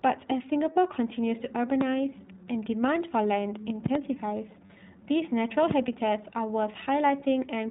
but as Singapore continues to urbanise and demand for land intensifies these natural habitats are worth highlighting and